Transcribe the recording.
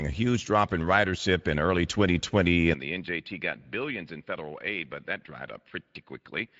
A huge drop in ridership in early 2020, and the NJT got billions in federal aid, but that dried up pretty quickly.